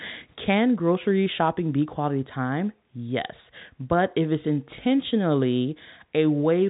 Can grocery shopping be quality time? Yes. But if it's intentionally a way